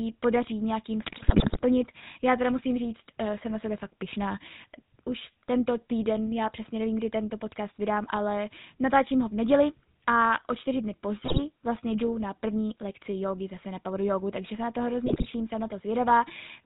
podaří nějakým způsobem splnit. Já teda musím musím říct, eh, jsem na sebe fakt pišná. Už tento týden, já přesně nevím, kdy tento podcast vydám, ale natáčím ho v neděli, a o čtyři dny později vlastně jdu na první lekci jogi, zase na power jogu, takže se na to hrozně těším, jsem na to zvědavá.